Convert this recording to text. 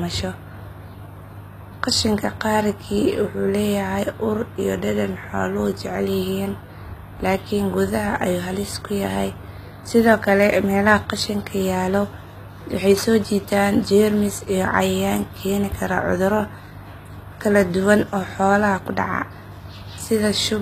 dhimasho. Qashinka qaarkii wuxuu leeyahay ur iyo dhadhan xooluhu jecel yihiin laakiin gudaha ayuu halis ku yahay. Sidoo kale meelaha qashinka yaallo waxay soo jiitaan jeermis iyo cayayaan keeni kara cudurro kala duwan oo xoolaha ku dhaca sida shuban,